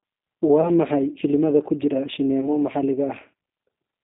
waa maxay filimada ku jira shineemo maxaliga ah